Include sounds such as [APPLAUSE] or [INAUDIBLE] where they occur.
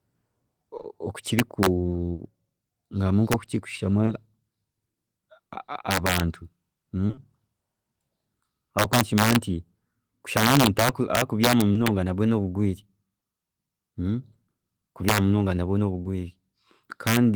ngu hariho oku kiri kushamu abantu ahakuba nitukimanya nti kushanga omuntu ari kubyaama munonga nabwe noburwiire, [HESITATION] kubyaama munonga nabwe noburwiire